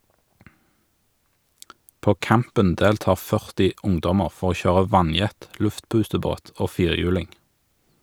På campen deltar 40 ungdommer for å kjøre vannjet, luftputebåt og firehjuling.